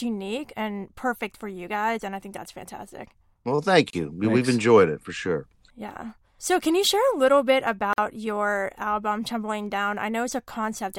unique and perfect for you guys and I think that's fantastic. Well, thank you. Thanks. We've enjoyed it for sure. Yeah. So, can you share a little bit about your album, Tumbling Down? I know it's a concept